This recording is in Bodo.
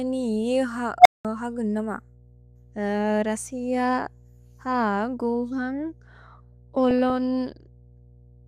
नि हगुन् नम। रसिअ ह गुवन्ग्